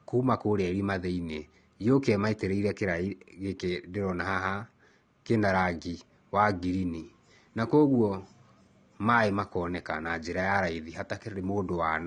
kuma kũrĩa irima thĩinĩ yũke ĩmaitĩrĩire kĩraĩ gĩkĩ ndĩrona haha kĩna rangi wa ngirini. Na koguo maaĩ makoneka na njĩra ya raithi hatakĩrĩ mũndũ wanoga